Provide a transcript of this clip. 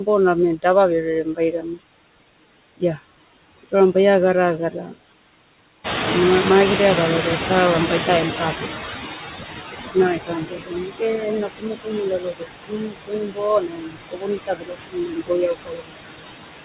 bona men- daba beh rerem vairamuia. Ia, aibe auram baia gadara gadara. maragidia lalodia ta euram baita ensa bek. Da sinamai tamam begom umbeh, eina kumukumu lalodie bokumukumu bona euna koboni ta belasim negen bo heauka heaukam.